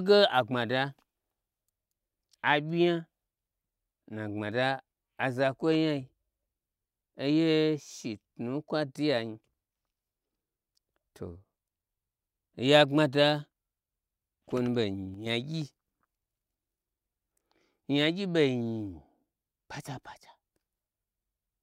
agbmada aɓyi nya ni na gbmada azakwoi nyai oye shi tnu nkwa duyanyi to oya gbmada kwo nu ɓei nyi nyagyi, nyagyi bei nyi pacha pacha.